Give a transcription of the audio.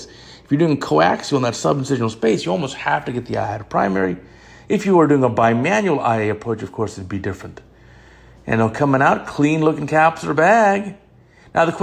If you're doing coaxial in that sub-incisional space, you almost have to get the eye out of primary. If you were doing a bimanual IA approach, of course, it'd be different. And now coming out, clean looking capsular bag. Now the